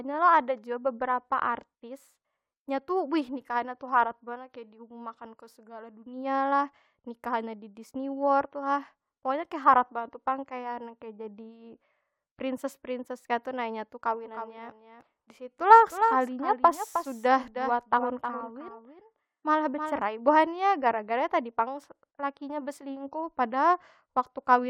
Soalnya lo ada jua beberapa artis, nya tu, wih nikahannya harat banar kaya diumum akan ke segala dunia lah. Nikahannya di disney world lah. Pokoknya kaya harat banar tu pang, kaya nang kaya jadi princess- princess kaytu nah inya tu kawinannya. Di situlah, sekalinya pas sudah dua tahun kawin malah becerai buhannya. Gara- gara tadi pang lakinya beselingkuh. Padahal waktu